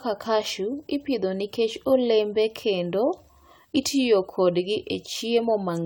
kaka cashew ipidho nikech olembe kendo itiyo kodgi e chiemo